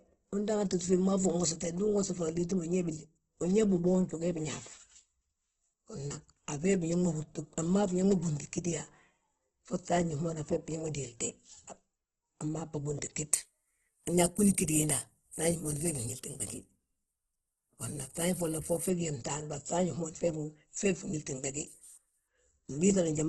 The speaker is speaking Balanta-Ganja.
undangatitifi fmaafi unwosite, ndu unwosi liiti ma win yaa ye biléb, win yaaye biboonj, wi ga yaa biñaaf. A fee a fmaa biñaŋ ma uhúrti, a fmaa biñaŋ ma déelte, a fmaa bâɓunti ggít, ñe a ɓunni ggít giinda, fŧafñi fmoon a feefi nyalti ndagí, gonag fŧafñi folla fo, fe gí ye ftaan, bari fŧafñi fmoon fee fi nhiilti gdagí. Mbiiŧanan njali